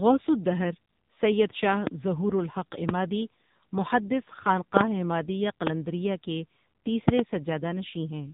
غوث الدہر سید شاہ ظہورالحق عمادی محدث خانقاہ عمادیہ قلندریہ کے تیسرے سجادہ نشین ہیں ۔